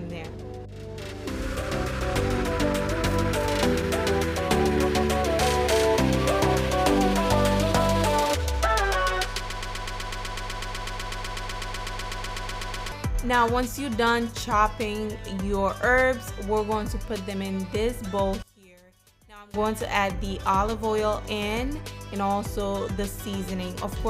there Now, once you're done chopping your herbs, we're going to put them in this bowl here. Now, I'm going to add the olive oil in and also the seasoning. Of